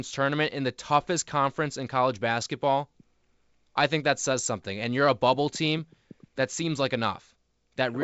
tournament in the toughest conference in college basketball, I think that says something. And you're a bubble team. That seems like enough. That really